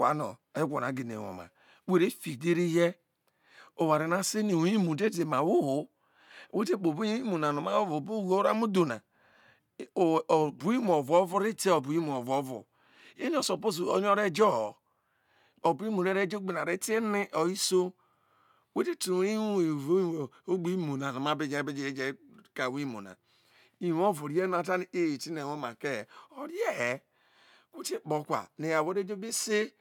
ino egwo ra na gine woma fi idhere ye oware no ase no̱ uwo imu dede ma wo ho we te kpo obuwo imu na no̱ ma wo evao obo̱ ughe oramu dhu no o̱bo imu o̱roro ro ete̱ o̱bu imu o̱vovo ere o suppose ere o̱re̱ ju̱ no obu imo ore jo egbe na ore te e̱ne hayo iso we te ti iwo imu na erao gbe no gbe jo̱ ka ahwo imu na iwo o̱ro rie no ata no eti ne wo ma make̱ ne̱ orie̱ ne we̱ te kpe o kwa no eware ne se